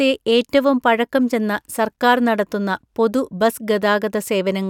ഏറ്റവും പഴക്കം ചെന്ന സർക്കാർ നടത്തുന്ന പൊതു ബസ് ഗതാഗത സേവനങ്ങളിൽ